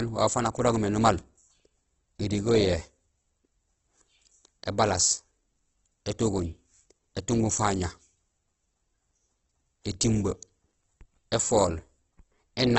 waaf wan nak urong mé numaal: érigee uyéé, ébalaas, étugunñ, étungufaña, étimbee, éfool,